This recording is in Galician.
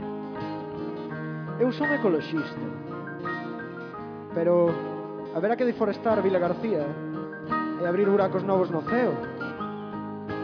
Eu son ecologista Pero haberá que deforestar Vila García e abrir buracos novos no ceo.